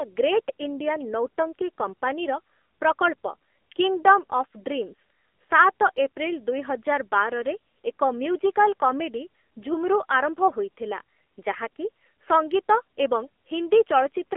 great Indian Nautanki କମ୍ପାନୀର ପ୍ରକଳ୍ପ 'kingdom of dreams', ସାତ ଏପ୍ରିଲ ଦୁଇହଜାର ବାରରେ, ଏକ ମ୍ୟୁଜିକାଲ କମେଡି 'ଝୁମ୍‌ରୁ' ଆରମ୍ଭ ହୋଇଥିଲା, ଯାହାକି ସଙ୍ଗୀତ ଏବଂ ହିନ୍ଦୀ ଚଳଚ୍ଚିତ୍ର